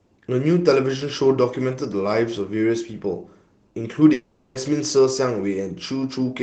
A New television Show documented The Lives of various People including Jasmine Ser Xiang Wei and Chew Choo